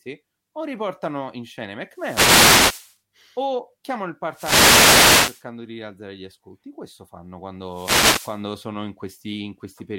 O riportano in scena McMahon, o chiamano il part-timer di turno cercando di rialzare gli ascolti. Questo fanno quando, quando sono in questi, in questi,